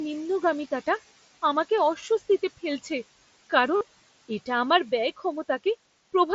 নিম্নগামিতাটা আমাকে অস্বস্তিতে ফেলছে, কারণ এটা আমার ব্যয়ক্ষমতাকে প্রভাবিত